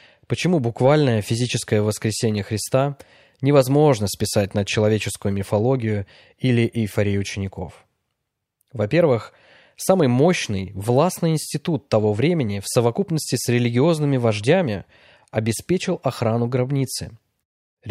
почему буквальное физическое воскресение Христа невозможно списать на человеческую мифологию или эйфорию учеников. Во-первых, самый мощный, властный институт того времени в совокупности с религиозными вождями обеспечил охрану гробницы.